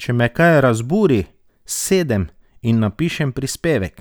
Če me kaj razburi, sedem in napišem pripevek.